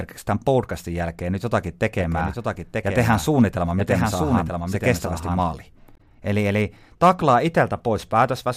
esimerkiksi tämän podcastin jälkeen nyt jotakin tekemään ja tehdään suunnitelma, miten me saadaan se kestävästi maali. Eli, eli taklaa iteltä pois päätösväsymys,